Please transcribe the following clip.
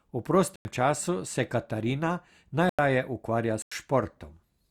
V prostem času se Katarina najraje ukvarja s športom.